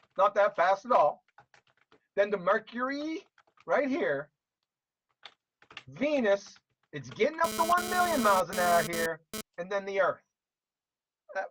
not that fast at all, then the Mercury right here, Venus, it's getting up to 1 million miles an hour here, and then the Earth. Uh,